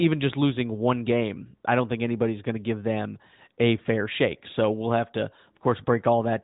even just losing one game. I don't think anybody's going to give them a fair shake. So we'll have to, of course, break all that